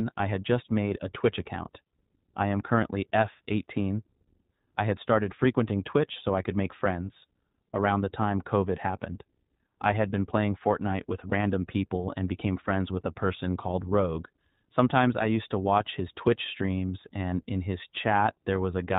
I had just made a Twitch account. I am currently F18. I had started frequenting Twitch so I could make friends around the time COVID happened. I had been playing Fortnite with random people and became friends with a person called Rogue. Sometimes I used to watch his Twitch streams, and in his chat, there was a